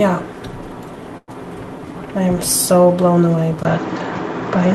yeah, I am so blown away, by his work.